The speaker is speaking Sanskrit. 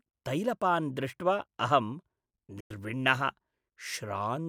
तैलपान् दृष्ट्वा अहं निर्विण्णः श्रान्तः